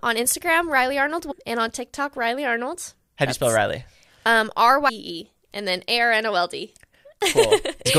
on Instagram, Rylee Arnold and on TikTok, Rylee Arnold. How do you spell Rylee? Um, R Y E, and then A R N O L D. Cool, go